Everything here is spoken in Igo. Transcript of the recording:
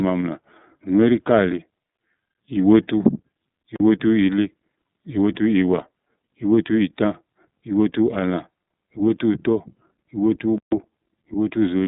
ìŋúɛ́ɖìúkàli, ìwotu, ìwotuìli, ìwotuìwà, ìwotuìtã, ìwotuàlã, ìwotuùtɔ, ìwotuugo, ìwotuùzòòni,